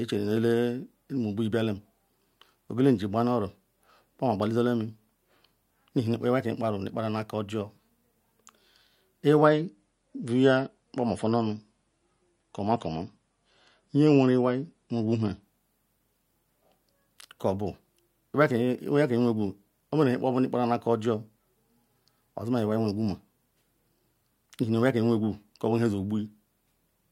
tche nu ele nu ogbuyi balam ngbe leji aba nu oro nkpoma gbale zorlayi ihe nu okpa iwai kam ikparu ikparuya nu aka ojor, iwai vuya nkpoma ovunu koma koma. Nyewegu iwai wegu nhe koma iwai iwegu oberima ikpagu naka ojor ozima iwai iwegu ma ihena iwoikam iwegu kobu nhe yeogbuyi